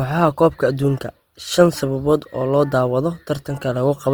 kooxaxa koopka adubka: Shan sababood oo loo daawado tartanka lagu